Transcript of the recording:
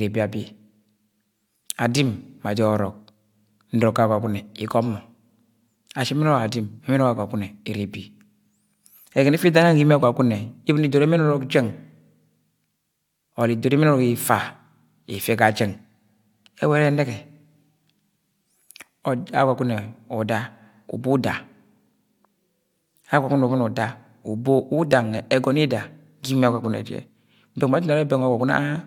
ere biabi. adim ma adoro ọrọk agwagune ere bi. Egọnọ ifi ida ginang ga imie agwagune ibọni idoro ẹmẹn ọrọk jẹng or idoro ẹmẹn ọrọk ifa ifẹ ga jeng ewọrẹ ẹnẹgẹ. agwagune uda ubo uda. agwagune uboni uda uba uda nwẹ ẹgọn yida ga izim agwagune jẹ nọ ma atun arẹ bẹng ǫgwọgune